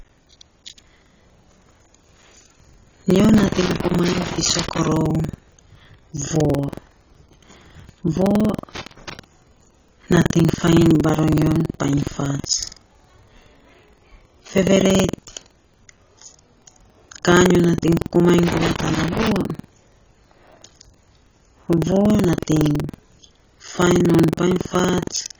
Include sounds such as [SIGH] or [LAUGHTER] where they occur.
[NOISE] nyo natiny komainy fiisok rou, fo voo natiny fainy varonyo painy fats. Feveret ka nyo natiny komainy rou ya tana voo. Voo natiny faan non painy faats.